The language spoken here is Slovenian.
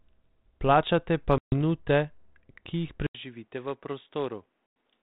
Plačate pa minute, ki jih preživite v prostoru.